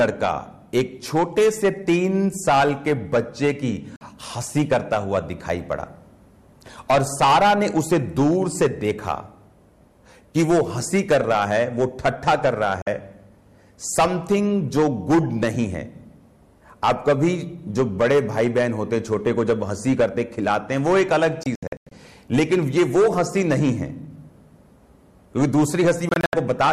लड़का एक छोटे से तीन साल के बच्चे की हंसी करता हुआ दिखाई पड़ा और सारा ने उसे दूर से देखा कि वो हंसी कर रहा है वो ठट्ठा कर रहा है समथिंग जो गुड नहीं है आप कभी जो बड़े भाई बहन होते छोटे को जब हंसी करते खिलाते हैं वो एक अलग चीज है लेकिन ये वो हंसी नहीं है क्योंकि दूसरी हंसी मैंने आपको बता